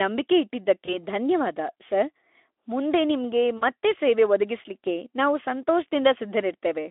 ನಂಬಿಕೆ ಇಟ್ಟಿದ್ದಕ್ಕೆ ಧನ್ಯವಾದ, ಸರ್. ಮುಂದೆ ನಿಮ್ಗೆ ಮತ್ತೆ ಸೇವೆ ಒದಗಿಸ್ಲಿಕ್ಕೆ ನಾವು ಸಂತೋಷದಿಂದ ಸಿದ್ಧರಿರ್ತೇವೆ.